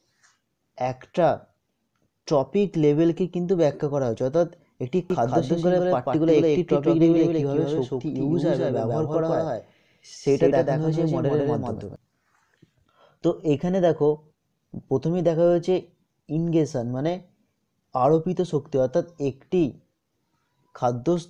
একটা টপিক লেভেলকে কিন্তু ব্যাখ্যা করা হয়েছে অর্থাৎ একটি খাদ্য শৃঙ্খলের পার্টিকুলার একটি টপিক লেভেলে কীভাবে শক্তি ইউজ হয় বা ব্যবহার করা হয় সেটা দেখানো হয়েছে এই মডেলের মাধ্যমে তো এখানে দেখো প্রথমেই দেখা হয়েছে ইনগেশন মানে আরোপিত শক্তি অর্থাৎ একটি খাদ্যস্তরে